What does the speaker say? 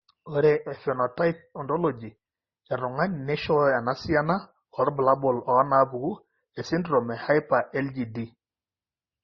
Ore ephenotype ontology etung'ani neishooyo enasiana oorbulabul onaapuku esindirom eHyper IgD.